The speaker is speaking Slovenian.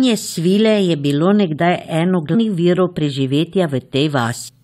svile je bilo nekdaj eno glavnih virov preživetja v tej vasi.